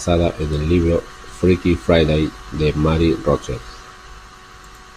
basada en el libro "Freaky Friday" de Mary Rodgers.